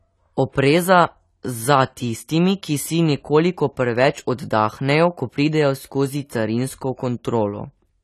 Opreza za tistimi, ki si nekoliko preveč oddahnejo, ko pridejo skozi carinsko kontrolo.